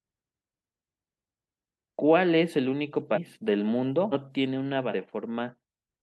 ¿Cuál es el único país del mundo no tiene una de forma